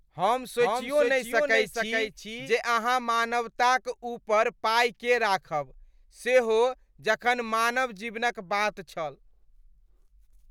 हमरा सोचियो नै सकै छी जे अहाँ मानवताक ऊपर पाइ के राखब, सेहो जखन मानव जीवनक बात छल।